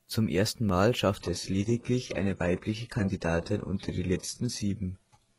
Zum ersten Mal schaffte es lediglich eine weibliche Kandidatin unter die letzten sieben.